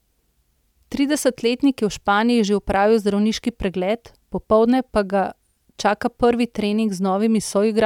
Tridesetletnik je v Španiji že opravil zdravniški pregled, popoldne pa ga čaka prvi trening z novimi soigralci